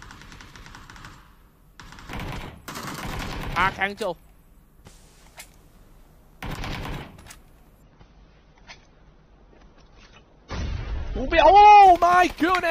Ah, Moving. Oh my goodness!